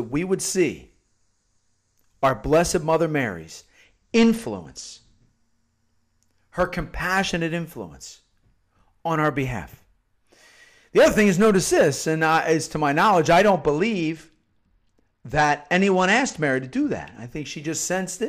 we would see our Blessed Mother Mary's influence, her compassionate influence on our behalf. The other thing is notice this, and as uh, to my knowledge, I don't believe that anyone asked Mary to do that. I think she just sensed